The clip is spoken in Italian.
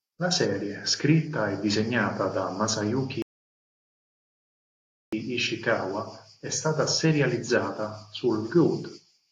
La serie, scritta e disegnata da Masayuki Ishikawa, è stata serializzata sul "good!